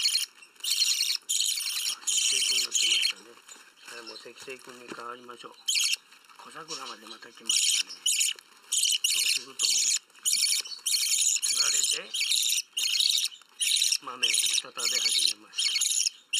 石くんが来ましたねはいもう石くんに変わりましょう小桜までまた来ましたねそうすると釣られて豆をまた食べ始めました